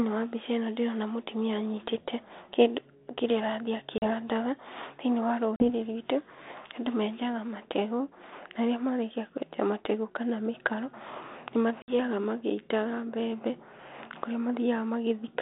wa mbica ĩno ndĩrona mũtumia anyitĩte kĩndũ kĩrĩa arathiĩ akĩhandaga, thĩiniĩ wa rũrĩrĩ rwitũ, andũ menjaga mategũ, na rĩrĩa marĩkia kwenja mategũ kana mĩkaro, nĩ mathiaga magĩitaga mbembe, kũrĩa mathiaga magĩthikaga